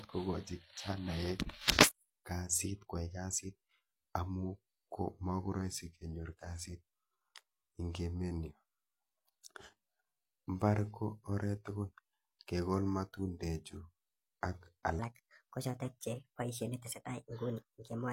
kokochi kichanaek kasit, kwai kasit amu ko makoraisi kenyor kasit eng emet nyu. Mbar ko oret tugul, kegol matundechu ak alak ko chotok che boisiet netesetai nguni eng emoni.